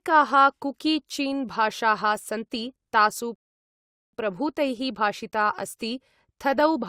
अनेकाः कुकी चिन् भाषाः सन्ति, तासु प्रभूतैः भाषिता अस्ति थदौ